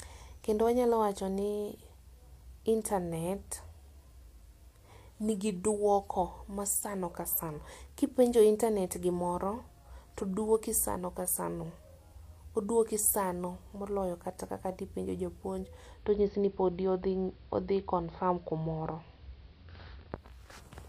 kendo anya wacho ni internet ni gi dwoko ma sa ka sa, ki ipenjo internet gimoro to odwoki sano ka sano, odwoki sano moloyo kata ka di penjo japuonj to odwoki ni odhi confirm ka moro.